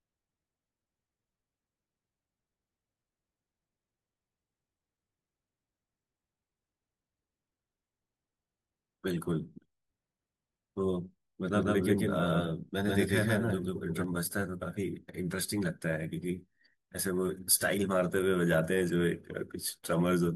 बिल्कुल तो मतलब लेकिन अ, मैंने देखा है ना जो ड्रम बजता है तो काफी इंटरेस्टिंग लगता है क्योंकि ऐसे वो स्टाइल मारते हुए बजाते हैं जो एक कुछ ड्रमर्स होते